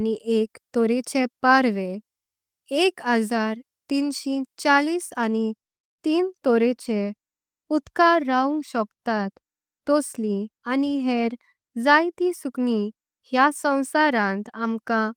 आणी एक तोरेंची पाहयर एक हजार तीनशे। चाळीस आणी तीन तोरेंची उदकार रावुंक शकतात तसली। आणी हेर जाती सुकणी ह्या सोव्सारांत आमकाम